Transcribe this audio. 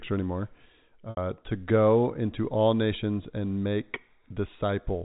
anymore uh, to go into all nations and make disciples,